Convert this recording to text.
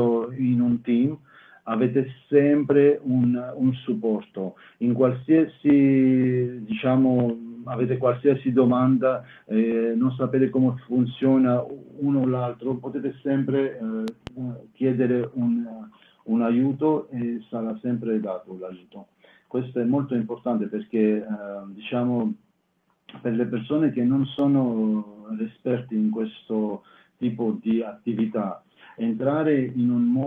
in un team avete sempre un, un supporto in qualsiasi diciamo avete qualsiasi domanda eh, non sapete come funziona uno o l'altro potete sempre eh, chiedere un un aiuto e sarà sempre dato l'aiuto. Questo è molto importante perché eh, diciamo, per le persone che non sono esperti in questo tipo di attività, entrare in un